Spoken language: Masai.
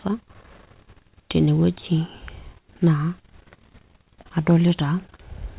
tenewueji naa adolita